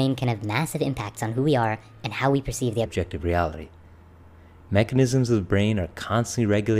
brain can have massive impacts on who we are and how we perceive the objective reality. Mechanisms of the brain are constantly regulating